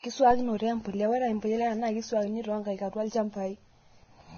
Enkiswakinoto empuliya:Ore empuliya naa keiswakini toonkaek atua ilchambai.